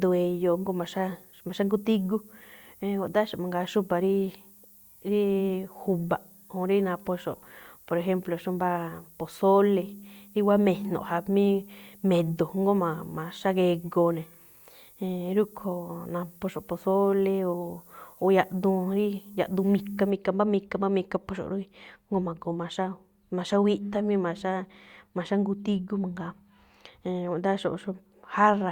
eyoo, jngó ma̱xá-ma̱xángútígú, e̱e̱n, guaꞌdááxo̱ꞌ mangaa xúba̱ ríí-ríí ju̱ba̱ꞌ. O rí naphoxo̱ꞌ, por ejmplo, xóo mbáa pozole, rí wáá me̱jno̱ꞌ ja, jmí me̱do̱ jngó ma̱-ma̱xágegoo ne̱. E̱e̱n, rúꞌkho̱o̱, naphoxo̱ꞌ posóóle̱, o yaꞌduun rí, yaꞌduun mika, mika, mbá mika, mbá mika mphóxo̱ꞌ, jngó ma̱goo ma̱xá-ma̱xáwiꞌthá jmí ma̱xá-ma̱xángutígú mangaa. E̱e̱n, guaꞌdááxo̱ꞌ xóo jarra.